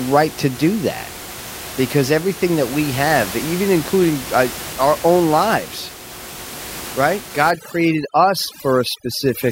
right to do that because everything that we have, even including I uh, our own lives, right? God created us for a specific